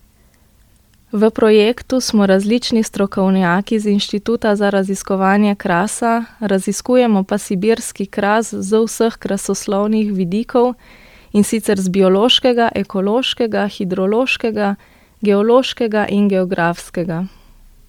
V projektu smo različni strokovnjaki z Inštituta za raziskovanje krasa, raziskujemo pa sibirski kras z vseh krasoslovnih vidikov, in sicer z biološkega, ekološkega, hidrološkega, geološkega in geografskega.